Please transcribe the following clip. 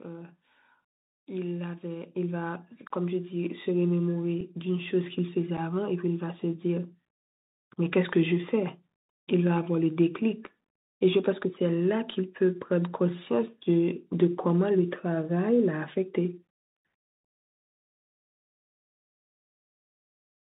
euh, il avait, il va, comme je dis, se remémorer d'une chose qu'il faisait avant et puis il va se dire, mais qu'est-ce que je fais? Il va avoir le déclic. Et je pense que c'est là qu'il peut prendre conscience de, de comment le travail l'a affecté.